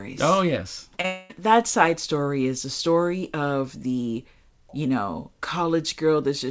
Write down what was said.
Oh yes, and that side story is the story of the, you know, college girl that's